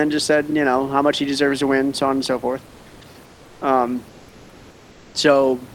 then just said, you know, how much he deserves to win, so on and so forth. Um, so